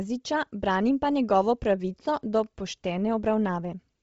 Maziča, branim pa njegovo pravico do poštene obravnave.